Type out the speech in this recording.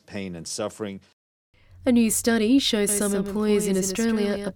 pain, and suffering. A new study shows some employers in Australia are